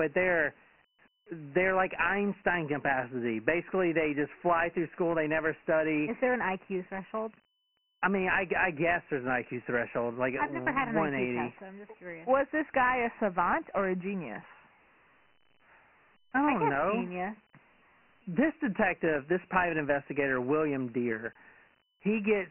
but they're they're like Einstein capacity. Basically, they just fly through school. They never study. Is there an IQ threshold? I mean, I, I guess there's an IQ threshold. Like I've never had an IQ test, so I'm just curious. Was this guy a savant or a genius? I don't I guess know. Genius. This detective, this private investigator, William Deere, he gets